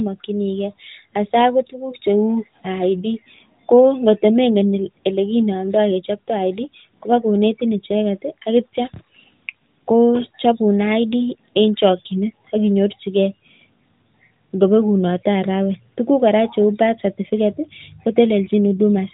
asa ko tuguk cheuu IDko atemengen olekichobto identity documents kobokonetin icheket ih. Ko chabun ID en